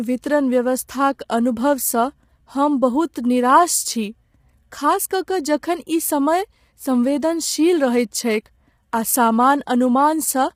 वितरण व्यवस्था क अनुभव स हम बहुत निराश छी खास क के जखन इ समय संवेदनशील रहैत छैकआ सामान अनुमान स